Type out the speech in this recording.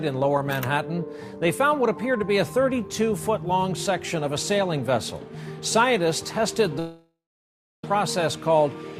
in lower Manhattan, they found what appeared to be a 32 foot long section of a sailing vessel. Scientists tested the process called